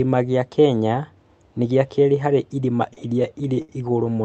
Kĩrĩma kĩa Kenya nĩ gĩa kerĩ harĩ irĩma iria irĩ igũrũ